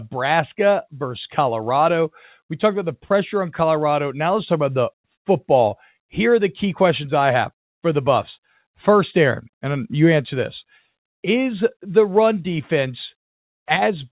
Nebraska versus Colorado. We talked about the pressure on Colorado. Now let's talk about the football. Here are the key questions I have for the Buffs. First, Aaron, and you answer this. Is the run defense as